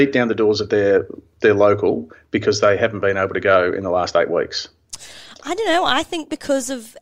down the doors of their their local because they haven't been able to go in the last eight weeks? I don't know. I think because of